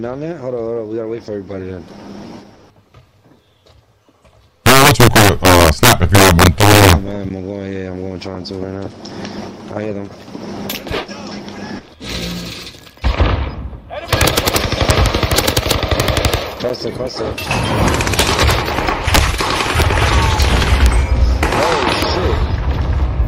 down there? Hold on, hold on. We gotta wait for everybody then. Throw what you call it? Uh, snap. If you got one, throw one in there. Oh, man, I'm going. Yeah, I'm going. Trying to right now. I hear them. Oh, it, it.